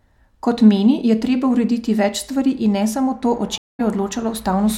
Kot meni, je treba urediti več stvari in ne samo to, o je odločalo ustavno